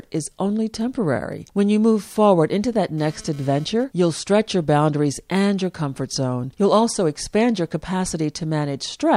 is only temporary. When you move forward into that next adventure, you'll stretch your boundaries and your comfort zone. You'll also expand your capacity to manage stress,